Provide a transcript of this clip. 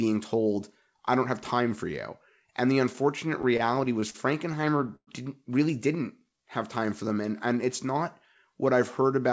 being told, "I don't have time for you." And the unfortunate reality was Frankenheimer didn't really didn't have time for them, and and it's not what I've heard about